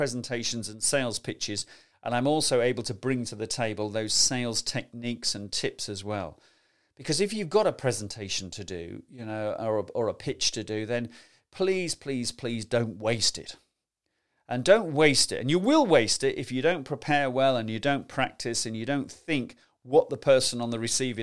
presentations and sales pitches, and I'm also able to bring to the table those sales techniques and tips as well. Because if you've got a presentation to do, you know, or a, or a pitch to do, then please, please, please don't waste it. And don't waste it. And you will waste it if you don't prepare well and you don't practice and you don't think what the person on the receiving